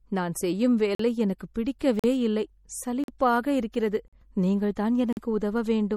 நான் செய்யும் வேலை எனக்கு பிடிக்கவேயில்லை, சலிப்பாக இருக்கிறது. நீங்கள் தான் எனக்கு உதவவேண்டும்.